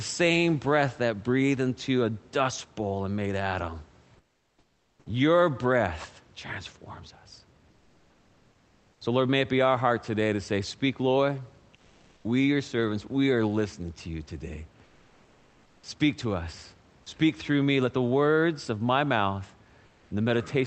same breath that breathed into a dust bowl and made Adam. Your breath transforms us. So, Lord, may it be our heart today to say, Speak, Lord. We, your servants, we are listening to you today. Speak to us. Speak through me. Let the words of my mouth and the meditations